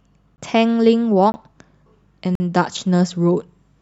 Tanglin Walk and Duchess Road